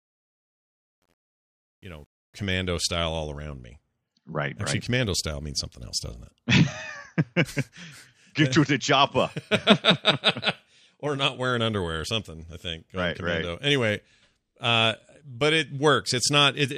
dual stick shooter where I can kind of, you know, commando style all around me? Right. Actually, right. commando style means something else, doesn't it? Get to the chopper. or not wearing underwear or something. I think. Right. Commando. Right. Anyway, uh, but it works. It's not. It,